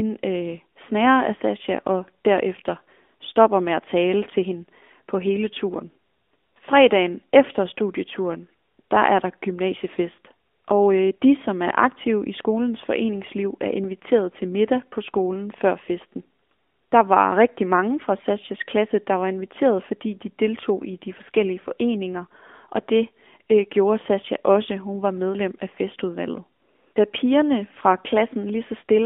øh, snærer af Sasha og derefter stopper med at tale til hende på hele turen. Fredagen efter studieturen, der er der gymnasiefest. Og øh, de, som er aktive i skolens foreningsliv, er inviteret til middag på skolen før festen. Der var rigtig mange fra Sashas klasse, der var inviteret, fordi de deltog i de forskellige foreninger, og det øh, gjorde Sasha også. Hun var medlem af festudvalget. Da pigerne fra klassen lige så stille